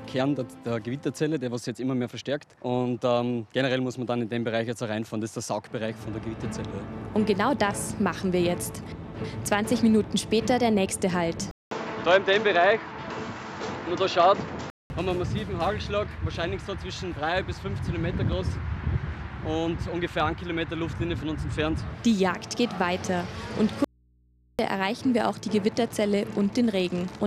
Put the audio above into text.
Kern der, der, Gewitterzelle, der was jetzt immer mehr verstärkt. Und ähm, generell muss man dann in den Bereich jetzt reinfahren. Das ist der Saugbereich von der Gewitterzelle. Und genau das machen wir jetzt. 20 Minuten später der nächste Halt. Da in dem Bereich, wenn man da schaut, haben wir einen massiven Hagelschlag, wahrscheinlich so zwischen 3 bis 5 cm groß und ungefähr einen Kilometer Luftlinie von uns entfernt. Die Jagd geht weiter und erreichen wir auch die Gewitterzelle und den Regen.